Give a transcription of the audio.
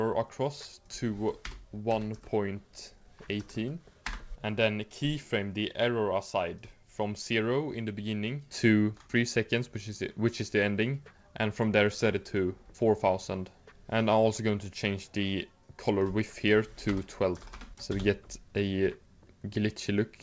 across to 1.18 and then keyframe the error aside from zero in the beginning to three seconds, which is the, which is the ending, and from there set it to 4000. And I'm also going to change the color width here to 12, so we get a glitchy look